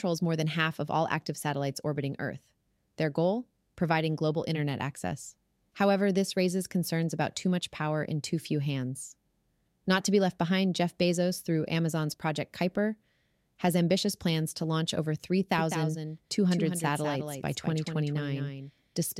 controls more than half of all active satellites orbiting Earth. Their goal? Providing global internet access. However, this raises concerns about too much power in too few hands. Not to be left behind, Jeff Bezos, through Amazon's Project Kuiper, has ambitious plans to launch over 3,200 satellites by 2029, despite